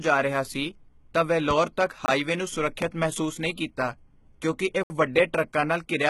ਜਾ ਰਿਹਾ ਸੀ ਤਾਂ ਵੇਲੋਰ ਤੱਕ ਹਾਈਵੇਅ ਨੂੰ ਸੁਰੱਖਿਅਤ ਮਹਿਸੂਸ ਨਹੀਂ ਕੀਤਾ ਕਿਉਂਕਿ ਇਹ ਵੱਡੇ ਟਰੱਕਾਂ ਨਾਲ ਘਿਰਿਆ